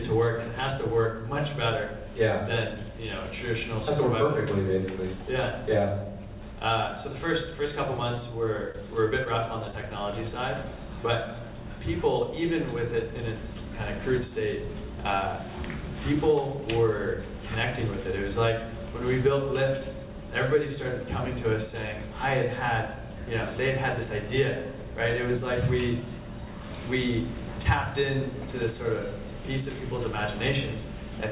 to work and it has to work much better yeah. than you know traditional. That's work perfectly basically. Yeah. Yeah. Uh, so the first first couple months were were a bit rough on the technology side, but people, even with it in its kind of crude state, uh, people were connecting with it. It was like when we built Lyft, everybody started coming to us saying, I had had, you know, they had had this idea, right? It was like we, we tapped into this sort of piece of people's imaginations that